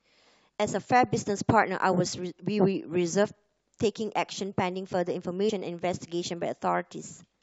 as a fair business partner I was we we reserve taking action pending further information and investigation by the authorities